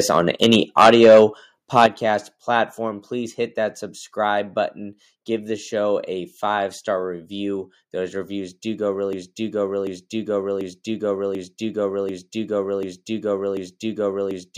on any audio podcast platform, please hit that subscribe button. Give the show a five star review. Those reviews do go really